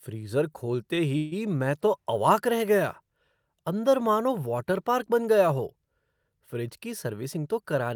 Freezer खोलते ही मैं तो अवाक रह गया। अंदर मानो वाटर पार्क बन गया हो! फ़्रिज की सर्विसिंग तो करानी